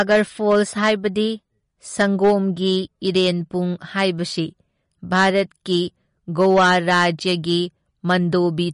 falls ꯍꯥꯏꯕꯗꯤ ꯁꯪꯒꯣꯝꯒꯤ ꯏꯔꯦꯟꯄꯨꯡ ꯍꯥꯏꯕꯁꯤ ꯚꯥꯔꯠꯀꯤ ꯒꯣꯋꯥ ꯔꯥꯖ꯭ꯌꯒꯤ ꯃꯟꯗꯣꯕꯤ